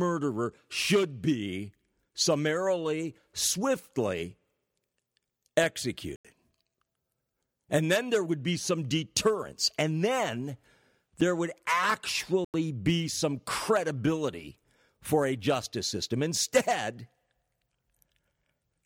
murderer should be summarily, swiftly executed. And then there would be some deterrence. And then there would actually be some credibility for a justice system. Instead,